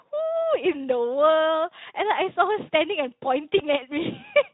who in the world and like I saw her standing and pointing at me